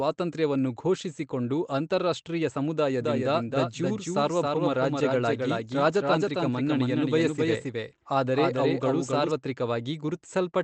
ಸ್ವಾತಂತ್ರ್ಯವನ್ನು ಘೋಷಿಸಿಕೊಂಡು ಅಂತಾರಾಷ್ಟ್ರೀಯ ಸಮುದಾಯದಿಂದ ದ ಜ್ಯೂರ್ ಸಾರ್ವಭೌಮ ರಾಜ್ಯಗಳಾಗಿ ರಾಜತಾಂತ್ರಿಕ ಮನ್ನಣೆಯನ್ನು ಬಯಸಿವೆ, ಆದರೆ ಅವುಗಳು ಸಾರ್ವತ್ರಿಕವಾಗಿ ಗುರುತಿಸಲ್ಪಟ್ಟಿಲ್ಲ.